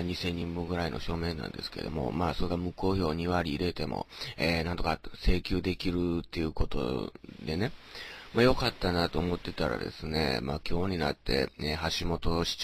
2千人分ぐらいの署名なんですけども、まあ、それが無効票2割入れても、えー、なんとか請求できるっていうことでね、まあ、よかったなと思ってたらですね、まあ、今日になって、ね、橋本市